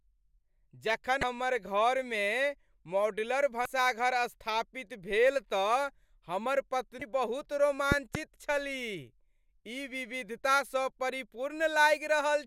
जखन हमर घरमे मॉडुलर भानसघर स्थापित भेल तऽ हमर पत्नी बहुत रोमांचित छलीह। ई विविधता स परिपूर्ण लागि रहल